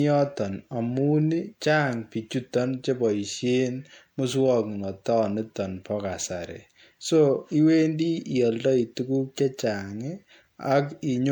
yotoon amuun chaang Bichon chebaisheen musangnatet niton bo kasari [so] iwendii iyaldai tuguuk chechaang ii ak